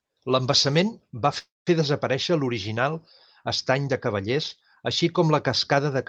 L'embassament va fer desaparèixer l'original Estany de Cavallers així com la Cascada de